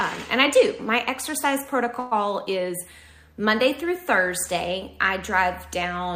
um, and I do, my exercise protocol is Monday through Thursday, I drive down